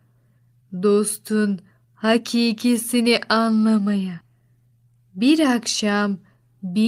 Dostun hakikisini anlamaya. Bir akşam bir